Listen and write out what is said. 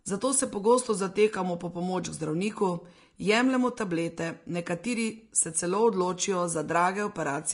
Zato se pogosto zatekamo po pomoč k zdravniku, jemljemo tablete, nekateri se celo odločijo za drage operacije